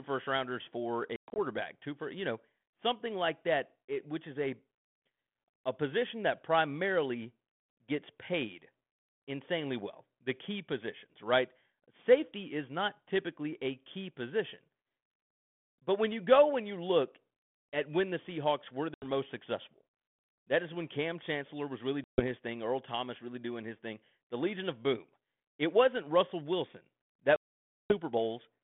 first rounders for a quarterback, two for, you know, something like that, it, which is a a position that primarily gets paid insanely well. The key positions, right? safety is not typically a key position. But when you go when you look at when the Seahawks were their most successful, that is when Kam Chancellor was really his thing, Earl Thomas really doing his thing, the Legion of Boom. It wasn't Russell Wilson that Super Bowls.